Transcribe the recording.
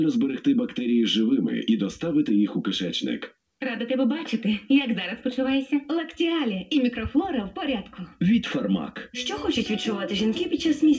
зберегти бактерії живими і доставити їх у кишечник. Рада тебе бачити, як зараз почуваєшся. Лактіалі і мікрофлора в порядку. Від фармак. Що хочуть відчувати жінки під час